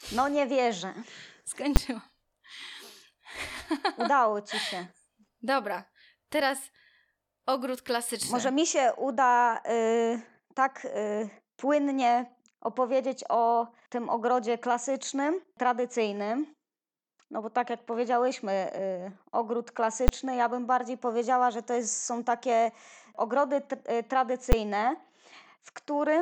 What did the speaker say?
No nie wierzę. Skończyłam. Udało ci się. Dobra, teraz Ogród klasyczny. Może mi się uda y, tak y, płynnie opowiedzieć o tym ogrodzie klasycznym, tradycyjnym. No bo tak jak powiedziałyśmy, y, ogród klasyczny, ja bym bardziej powiedziała, że to jest, są takie ogrody t- y, tradycyjne, w którym